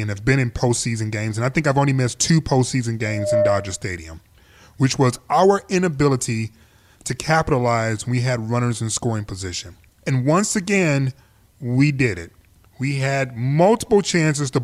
and have been in postseason games, and I think I've only missed two postseason games in Dodger Stadium, which was our inability to capitalize when we had runners in scoring position. And once again, we did it. We had multiple chances to